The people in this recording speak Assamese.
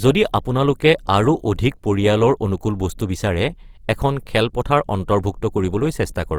যদি আপোনালোকে আৰু অধিক পৰিয়ালৰ অনুকুল বস্তু বিচাৰে, এখন খেলপথাৰ অন্তৰ্ভুক্ত কৰিবলৈ চেষ্টা